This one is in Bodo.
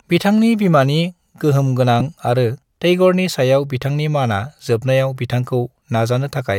बिथांनि बिमानि गोहोमगोनां आरो टैग'रनि सायाव बिथांनि मानआ जोबनायाव बिथांखौ नाजानो थाखाय